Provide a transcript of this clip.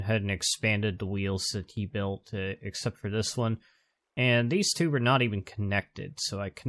ahead and expanded the wheels that he built, uh, except for this one. And these two were not even connected, so I